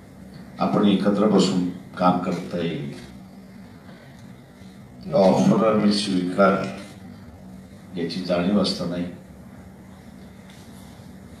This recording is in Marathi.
आपण एकत्र बसून काम करता येईल ती ऑफर आम्ही स्वीकार याची जाणीव असतानाही